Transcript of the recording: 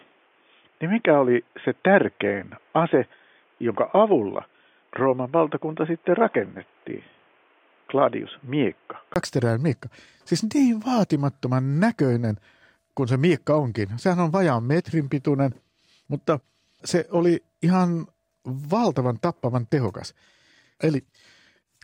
niin mikä oli se tärkein ase, jonka avulla Rooman valtakunta sitten rakennettiin? Gladius, miekka, kaksiteräinen miekka. Siis niin vaatimattoman näköinen kuin se miekka onkin. Sehän on vajaan metrin pituinen, mutta se oli ihan valtavan tappavan tehokas. Eli